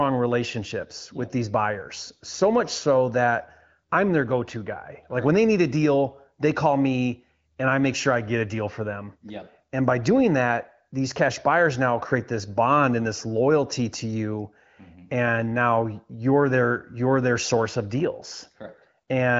relationships with these buyers. So much so that I'm their go-to guy. Like when they need a deal, they call me and I make sure I get a deal for them. Yeah. And by doing that, these cash buyers now create this bond and this loyalty to you mm-hmm. and now you're their you're their source of deals. Correct. And